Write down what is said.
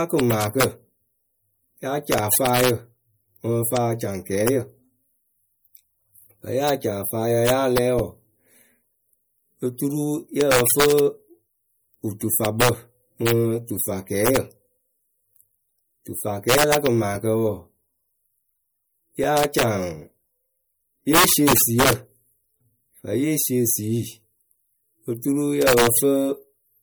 kɨmaakǝ. yáa caŋ afaayǝ mɨ faacaŋkɛɛyǝ. Vǝ́ ya caŋ afaayǝ ya lɛ wɔɔ,. oturu yǝǝ pǝ fɨ wɨtufakpǝ mɨ tufakɛɛyǝ Tufakɛɛyǝ la kɨmaakǝ wɔɔ, yáa caŋ. yée sie esiyǝ Vǝ́ ye sie esii oturu yǝ pǝ fɨɨ,ɛɛ